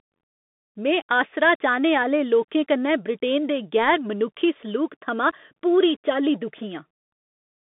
में आसरा चाह्ने आह्‌ले लोकें कन्नै ब्रिटेन दे गैर मनुक्खी सलूक थमां पूरी चाल्ली दुखी आं।